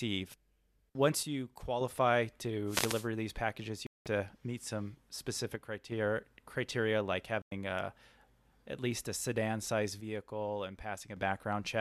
receive once you qualify to deliver these packages, you to meet some specific criteria, criteria like having a, uh, at least a sedan sized vehicle and passing a background check.